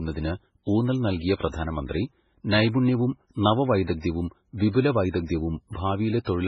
ഊന്നൽ നൽകിയ പ്രധാനമന്ത്രി, നൈപുണ്യവും നവവൈദഗ്ധ്യവും വിപുല വൈദഗ്ധ്യവും ഭാവിയിലെ